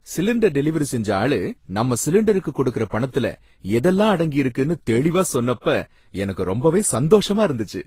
Cylinder delivery செஞ்சஆளு நம்ம சிலிண்டருக்கு கொடுக்கற பணத்துல, எதெல்லாம் அடங்கியிருக்குன்னு தெளிவா சொன்னப்ப எனக்கு ரொம்பவே சந்தோஷமா இருந்துச்சு.